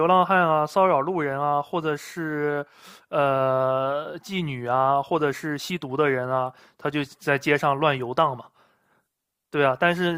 浪汉啊、骚扰路人啊，或者是呃妓女啊，或者是吸毒的人啊，他就在街上乱游荡嘛。对啊，但是